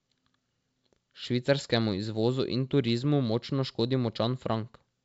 Švicarskemu izvozu in turizmu močno škodi močan frank.